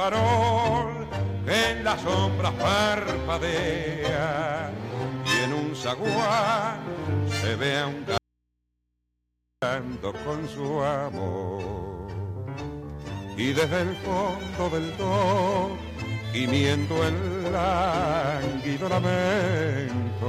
farol en las sombras parpadea y en un zaguán se ve a un hablando con su amor y desde el fondo del dos, gimiendo el lánguido lamento,